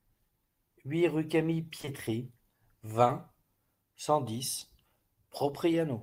huit rue Camille Pietri, vingt, cent dix, Propriano